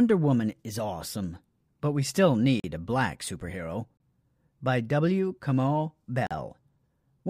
Woman is awesome, but we still need a black superhero. By W. Kamau Bell.